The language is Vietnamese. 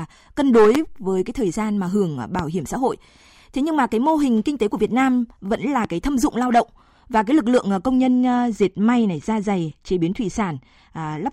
cân đối với cái thời gian mà hưởng à, bảo hiểm xã hội. Thế nhưng mà cái mô hình kinh tế của Việt Nam vẫn là cái thâm dụng lao động và cái lực lượng à, công nhân à, dệt may này da dày chế biến thủy sản à, lắp